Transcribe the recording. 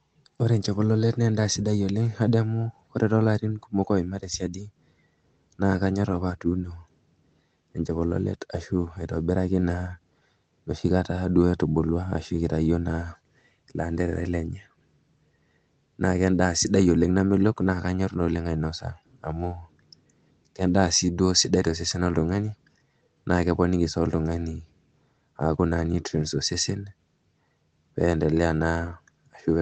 Ore enchekulolet na endaa sidai oleng' adamu toolarin kumok oima tesiadi naa kanyorr apa atuuno enchekulolet ashu aitobiraki naa enoshikata duo etubulua ashu itayuo naa ilanterera lenye naa kendaa namelok sidai oleng' namelok naa kanyorr doi oleng' ainosa amu kendaa sii duo sidai tosesen loltung'ani naa keponiki sii oltung'ani aaku naa nutrients tosesen pee iendelea ashu pee